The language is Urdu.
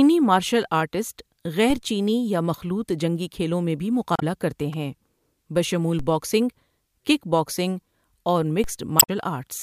چینی مارشل آرٹسٹ غیر چینی یا مخلوط جنگی کھیلوں میں بھی مقابلہ کرتے ہیں، بشمول باکسنگ، کک باکسنگ، اور مکسڈ مارشل آرٹس۔